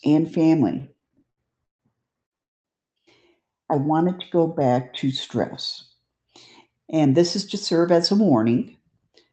and family. I wanted to go back to stress. And this is to serve as a warning.